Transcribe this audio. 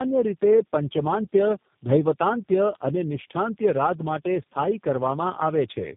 રીતે પંચમાંત્ય, ધૈવતાંત્ય અને નિષ્ઠાંત્ય રાગ માટે સ્થાયી કરવામાં આવે છે.